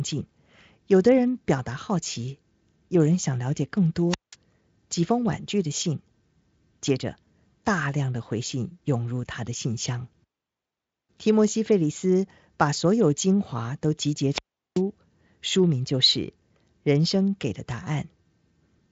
静，有的人表达好奇，有人想了解更多，几封婉拒的信，接着大量的回信涌入他的信箱。提摩西·费里斯把所有精华都集结书，书名就是《人生给的答案》。